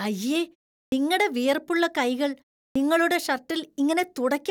അയ്യേ. നിങ്ങടെ വിയർപ്പുള്ള കൈകൾ നിങ്ങളുടെ ഷർട്ടിൽ ഇങ്ങനെ തുടയ്ക്കണ്ടാ.